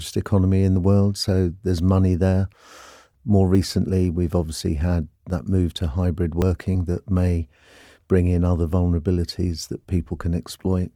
largest economy in the world, so there's money there. More recently, we've obviously had that move to hybrid working that may bring in other vulnerabilities that people can exploit.